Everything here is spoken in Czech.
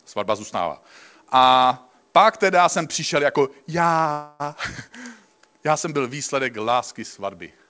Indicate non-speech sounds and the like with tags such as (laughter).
svatba zůstává. A pak teda jsem přišel jako já. (laughs) Já jsem byl výsledek lásky svatby.